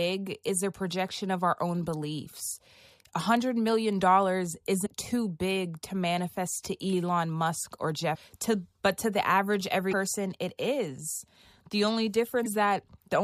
big is a projection of our own beliefs. $100 million isn't too big to manifest to Elon Musk or Jeff to, but to the average everyday person, it is. The only difference is that the